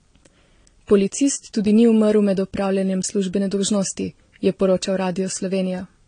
Policist tudi ni umrl med opravljanjem službene dolžnosti, je poročal Radio Slovenija.